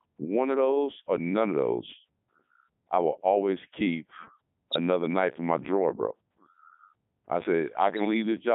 one of those or none of those, I will always keep another knife in my drawer, bro. I said, I can leave this job